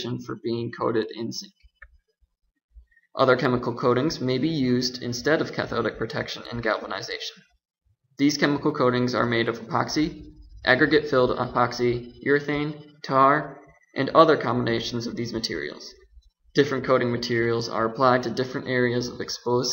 for being coated in zinc. Other chemical coatings may be used instead of cathodic protection in galvanization. These chemical coatings are made of epoxy, aggregate-filled epoxy, urethane, tar, and other combinations of these materials. Different coating materials are applied to different areas of exposed